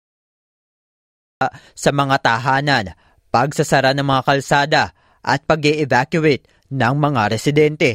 sa mga tahanan, pagsasara ng mga kalsada at pag evacuate ng mga residente.